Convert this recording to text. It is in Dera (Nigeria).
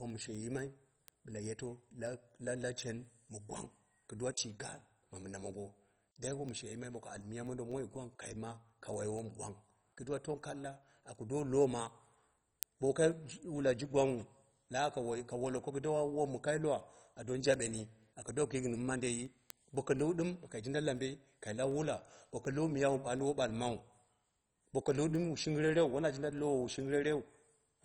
wom she yimai, bila yeto lag- lag lashen mɨ gwang kɨ duwe tui gaan ma lamine mongo dai wom she yimai bo ka almiya mondo moi gwang kai ma ka wai wom gwang kɨduwa tong kalkaa ku do loma, bowa kai wula ji gwangngha la ka woloko kiduwa bo an doni jabeni aka do ɓal kwii gɨn mɨ manduji yo lɨwu ɗin bo kai jinda lamba ka law wula bo la lɨwu miya wu ɓalwo ɓalmau bo ka lɨu ɗɨm wu shɨngɨre reu, wone jinda lowo wu shingɨr rereu, bo wu